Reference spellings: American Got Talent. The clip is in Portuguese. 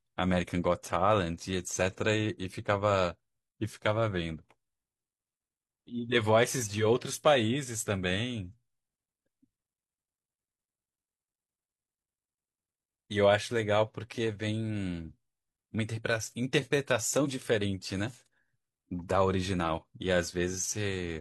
American Got Talent e etc. e, e ficava e ficava vendo. E The Voices de outros países também. E eu acho legal porque vem uma interpre- interpretação diferente, né, da original. E às vezes